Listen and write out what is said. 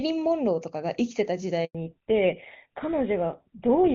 リン・モンローとかが生きてた時代に行って、彼女がどうい